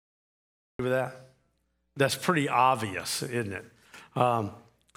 with that? That's pretty obvious, isn't it? Um,